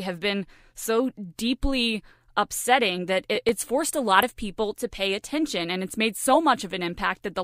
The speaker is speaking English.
have been so deeply upsetting that it's forced a lot of people to pay attention and it's made so much of an impact that the